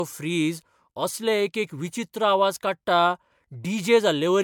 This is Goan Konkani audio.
फ्रीजअसले एक एक विचित्र आवाज काडटा, डी. जे. जाल्लेवरी!